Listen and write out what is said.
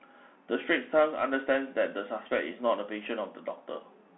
the Straits Times understands that the suspect is not a patient of the doctor